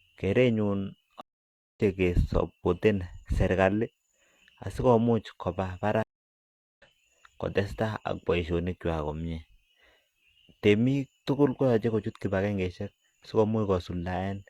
keretnyuun kesapoten serikali asikomuuch kobaa Barak kotestai ak boisionik kwaak komyei temiik tugul koyachei kochuut kibangengei isheek sikomuuch kosuldaen